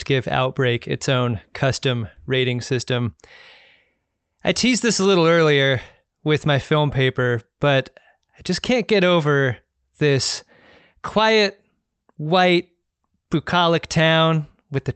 give Outbreak its own custom rating system. I teased this a little earlier with my film paper, but I just can't get over this quiet, white, bucolic town with the